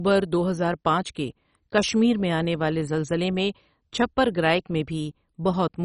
دو ہزار پانچ کے کشمیر میں آنے والے زلزلے میں چھپرگرایک میں ٻھی بہت